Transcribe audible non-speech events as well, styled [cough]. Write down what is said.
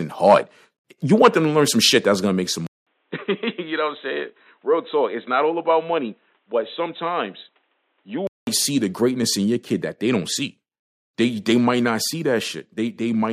in hard. You want them to learn some shit that's going to make some money. [laughs] you know what I'm saying? Real talk. It's not all about money, but sometimes you might see the greatness in your kid that they don't see. They they might not see that shit. They they might